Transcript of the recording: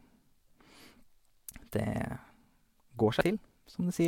Det går seg til, som de sier.